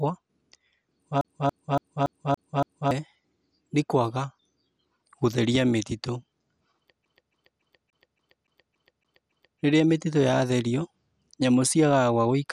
wa nĩ kwaga gũtheria mĩtitũ. Rĩrĩa mĩtitũ yatherio nyamũ ciagaga gwagũikara